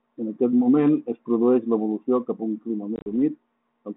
En aquest moment es produeix l'evolució cap a un clima més humit al